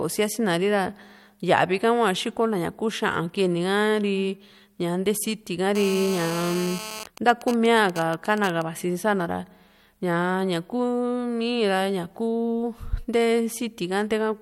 kosíasina ri ra yavi ha hua xikó na ñaa ku xa´an kini ha ri nté sitika ri ñaa ntakúmia ka ka´na vasi sa´na ra ñá ñaku miira ña kuu nté siti ha ntéka